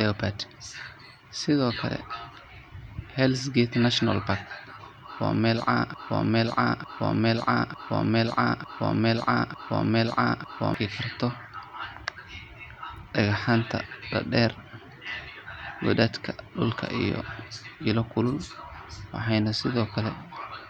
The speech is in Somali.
leopards. [Sidoo kale, Hell’s Gate National Park waa meel caan arki karto dhagxaanta dhaadheer, godadka dhulka, iyo ilo kulul, waxayna